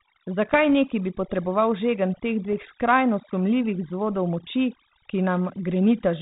Zakaj neki bi potreboval žegen teh dveh skrajno sumljivih vzvodov moči, ki nam grenita